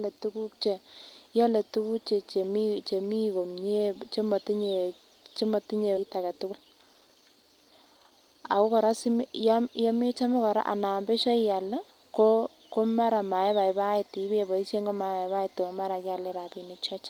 tukuk che iole tukuk chechemii komie chemotinye chemotinyee aketukul. Ako Koraa sime yemechome Koraa anan besho ial lii ko mara maibaibaitin ibeboishen komaibaibaitin omara kealen rabinik che Chang.